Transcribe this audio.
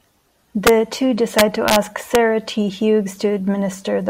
The two decide to ask Sarah T. Hughes to administer the